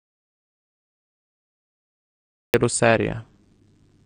delu serije.